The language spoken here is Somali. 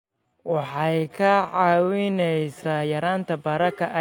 Waxay kaa caawinaysaa yaraynta bararka